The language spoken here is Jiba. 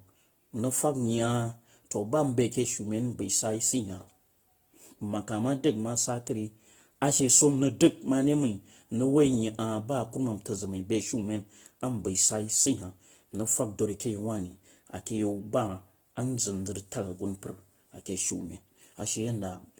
nrig fag nyeh ah to ba kei a keh shama sah sah hah nma kah mai dung nma sah tri a she so nrig dang ma dah mai nrig wuh nyeh ah ba kuruman tan zang mai beh a shumen seti hah nrig fag dure keh yeh you wah rig a keh you bah nzam rig ng tai agunmpar a keh shumen a she yen dah